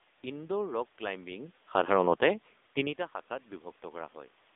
Indoor rock climbing সাধাৰণতে তিনিটা শাখাত বিভক্ত কৰা হয়।